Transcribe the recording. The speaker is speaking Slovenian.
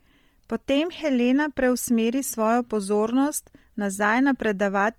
Potem Helena preusmeri svojo pozornost nazaj na predavateljico